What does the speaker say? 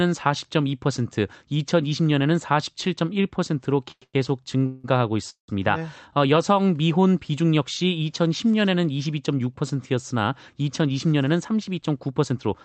40.2%, 2020년에는 47.1%로 계속 증가하고 있습니다. 네. 어, 여성 미혼 비중 역시 2010년에는 22.6%였으나 2020년에는 32.9%로